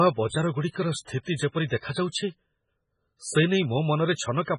ବଜାରଗୁଡ଼ିକର ସ୍ଥିତି ଯେପରି ଦେଖାଦେଉଛି, ସେ ନେଇ ମୋ ମନରେ ଛନକା